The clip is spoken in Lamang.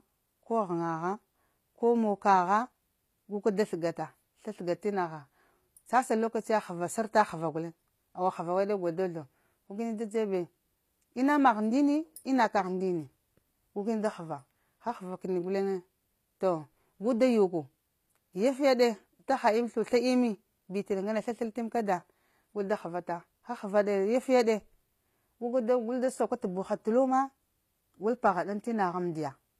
ko ghəŋa ha, ko moka ha, guka da sləgata sləga ka tina ha sasa lokaciya ghəva, sərta ghəva guleŋ awa ghəva weɗe gol dozlo gu kəni da dzebe ina magh ndini, ina kagh ndini gu kəni da ghəva, ha ghəva kini guleŋe to gu da yuku, yaf yaɗe vita ha imma slusla immi bita im bit na ŋgane slaslal im kada gu da ghəvate haghəva ɗe yat ya ɗe guka da guda sakwa buha t'luma, gul paha ɗaŋ t'inagh daŋ mndiya,